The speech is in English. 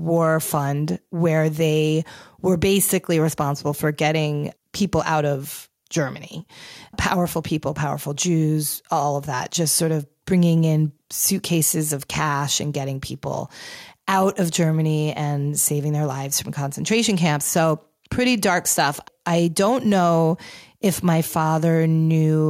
war fund where they were basically responsible for getting people out of Germany. Powerful people, powerful Jews, all of that, just sort of bringing in suitcases of cash and getting people out of Germany and saving their lives from concentration camps. So, pretty dark stuff. I don't know if my father knew